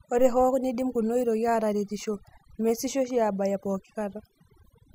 Ore hoo neidim kuna oitoi aataretisho, meesisho oshi aabaya pookikata.